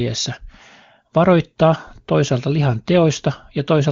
varoittaa toisaalta lihan teoista ja toisaalta